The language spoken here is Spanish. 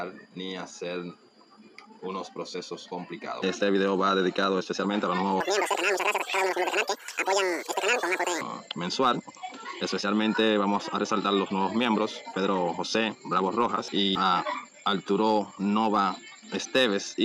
ni hacer unos procesos complicados. Este video va dedicado especialmente a los nuevos miembros del canal. Muchas gracias a cada uno de los miembros del canal que apoyan este canal con un aporte mensual. Especialmente vamos a resaltar los nuevos miembros, Pedro José Bravo Rojas y a Arturo Nova Esteves